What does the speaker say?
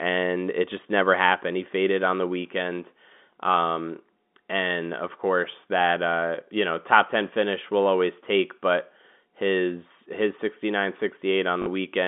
and it just never happened. He faded on the weekend, um, and of course that uh, you know top ten finish will always take, but his his 69-68 on the weekend